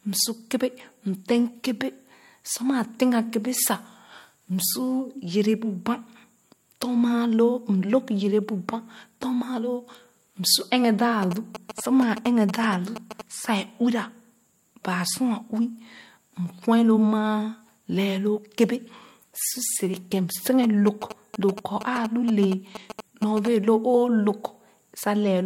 m su kɛbɛɛ m tɛng sor maa tènga kɛbɛɛ sa m su yere bu banh tɔnmaa loo m lōg yere bu banh tɔn maa loo su eghe daalu sor maa ɛghe daalu sa ee uwi ra baa sor a uwi m kwen lo maa lɛɛ loo kɛbɛɛ su sere kèn m senghe lōg doo kɔ aa loo lɛɛ nor bee lo o lōg sa lɛɛ